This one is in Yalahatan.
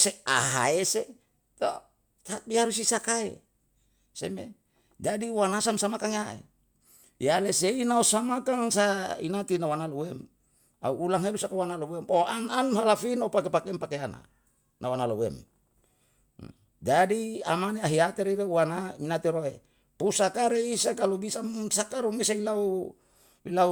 ahaese tapi harus si saka e, seme. Jadi wanasam sama makangyae. yale seino usa makang sa inati nawana ruem, au ulang heru saka ruem. O an an halafino pake pakem pakehana, nawaana lowem. jadi amane ahiyate rido wana inate roe, usaka re isa kalu bua umsakaru mesa ilau, ilau